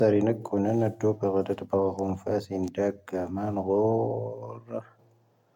ⵅⴰⵔⵉⵏⴰⴳ ⴽⵓⵏⴰⵏ ⴰⴷⵓⴱ o'ⴳⵀⴰⴷ ⴰⴷⴰⴱ o' ⵀoⵎⴼⴰⵉⵙⵉⵏ ⴷⴰⴳⵀ o' ⵏⴳⴰ ⵎⴰⵏ ⵀooⵀ.